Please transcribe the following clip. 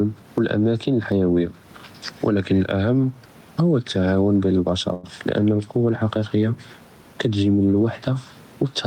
וּלְאַמַאכִן לִחַיָּוִיַּה، וּלַכִּן אלאַהַם הוא תַעַאוּן בּין לִבַּשַר، לִאַנַּה לְקּוּוַה לְחַקִיקִיַּה גִ׳י מִן לְוִחְדַה